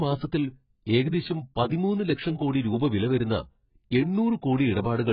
മാസത്തിൽ ഏകദേശം പതിമൂന്ന് ലക്ഷം കോടി രൂപ വില വരുന്ന എണ്ണൂറ് കോടി ഇടപാടുകൾ